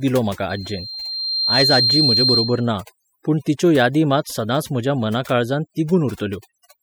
दिलो म्हाका आज्जेन. आयज आजी म्हजेबरोबर ना, पूण तिच्यो यादी मात सदांच म्हज्या मनाकाळजांत तिगून उरतल्यो.